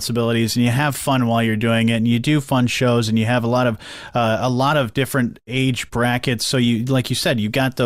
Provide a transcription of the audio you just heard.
responsibilities and you have fun while you're doing it and you do fun shows and you have a lot of uh, a lot of different age brackets. So you like you said, you got